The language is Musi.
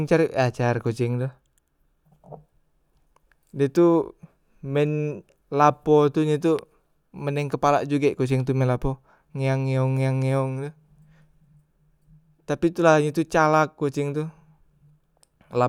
carek ajar koceng tu de tu men lapo de tu meneng kepala juge koceng tu man lapo, ngeang ngeong ngeang ngeong tu, tapi tu la ye tu calak koceng tu, lapo